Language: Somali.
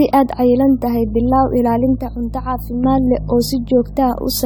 aad cayilan tahay, billow ilaalinta cunto caafimaad leh oo si joogto ah u